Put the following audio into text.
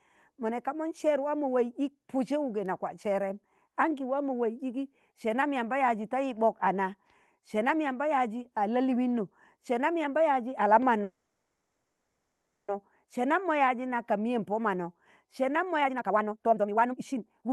mọ nẹ ka mọn sẹẹr waa mọ waiz ik pudsẹ wugẹ na kwat sẹẹrim, anki waa monwaiz igi se nam yamba yaazi ta yibọk, a na sẹ nam yamba yaazi a la'liinọ, se nam yamba yaazi a la manọ, sẹ nam mọ yaazi naka miyem ma pọ manọ, se namm mọ yaazi na ka waano tọọmdọmi waanọm isin